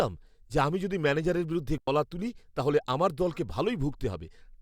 যে আমি যদি ম্যানেজারের বিরুদ্ধে গলা তুলি তাহলে আমার দলকে ভালোই ভুগতে হবে,